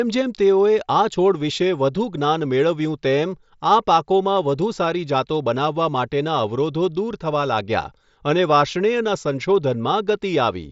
જેમ તેઓએ આ છોડ વિશે વધુ જ્ઞાન મેળવ્યું તેમ, આ પાકોમાં વધુ સારી જાતો બનાવવા માટેના અવરોધો દૂર થવા લાગ્યા, અને વાર્ષ્ણેયના સંશોધનમાં ગતિ આવી.